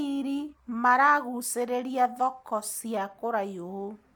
riri maragucĩrĩria thoko cia kũraihu.